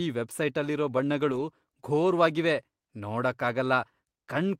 ಈ ವೆಬ್ಸೈಟಲ್ಲಿರೋ ಬಣ್ಣಗಳು ಘೋರ್ವಾಗ್ವಿವೆ..ನೋಡಕ್ಕಾಗಲ್ಲ.. ಕಣ್ಣ್